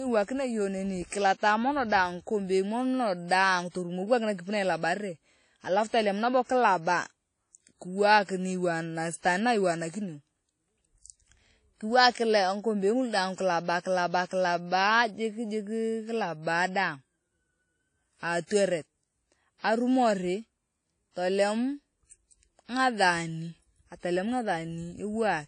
naiwakinea iyong neni kilota mono daang ngikombei mono daang torumo kiwaak ngakipi na ilabareria alafu tolem nabo kilaba kiwaak na stand naiwanakineo kila ngikombei ngulu daang kilamba jik daang atuoret arumori tolem ngathani atolem ngathani ewaak.